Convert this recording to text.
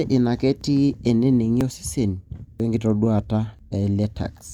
ina na ketii enenengi osesen wenkitaduata e latex.